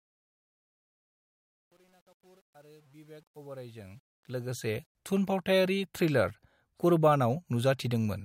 बिनि उनाव बिथाङा करीना कपूर आरो विवेक ओबेरॉयजों लोगसे थुनफावथायारि थ्रिलर 'कुर्बान' आव नुजाथिदों मोन ।